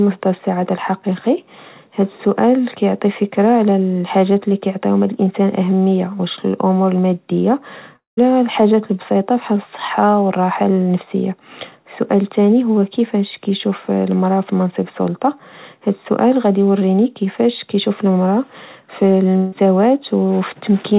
مصدر السعادة الحقيقي؟_x000B_هاد السؤال كيعطي فكرة على الحاجات اللي كيعطيهم هاد الإنسان أهمية، واش لأمور المادية، ولا الحاجات البسيطة بحال الصحة والراحة النفسية. السؤال الثاني هو: كفاش كشوف المرا في منصب سلطة؟_x000B_هاد السؤال غدي وريني كيفاش كيشوف المرا في المساواة وفالتمكين